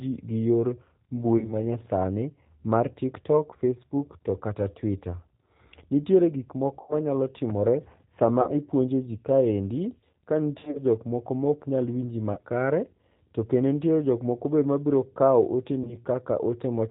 ji gi yor mbui ma nyasani mar tik tok, face book to kata twiter. Nitiere gik moko manyalo timore sama ipuonjoji kaendi. Ka nitiere jok moko maok nyal winji makare, to kendo nitie jok moko mabiro kawo oteni kaka ote